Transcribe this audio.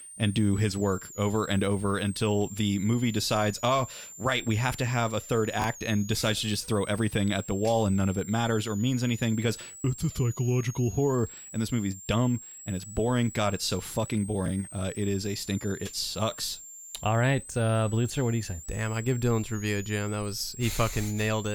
and do his work over and over until the movie decides, oh, right, we have to have a third act and decides to just throw everything at the wall and none of it matters or means anything because it's a psychological horror and this movie's dumb and it's boring. God, it's so fucking boring. Uh, it is a stinker. It sucks. All right, uh, Blitzer, what do you say? Damn, I give Dylan's review a gem. That was he fucking nailed it,